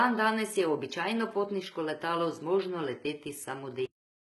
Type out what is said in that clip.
Dandanes je običajno potniško letalo zmožno leteti samodejno.